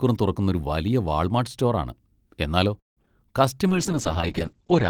മണിക്കൂറും തുറക്കുന്ന ഒരു വലിയ വാൾമാർട്ട് സ്റ്റോർ ആണ്, എന്നാലോ, കസ്റ്റമേഴ്സിനെ സഹായിക്കാൻ